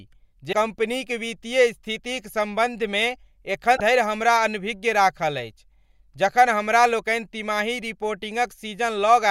company क वित्तीय स्थिति क सम्बन्ध में एखन धरि हमरा अनभिज्ञ राखल अछि जखन हमरा लोकनि तिमाही रिपोर्टिंग क सीजन लग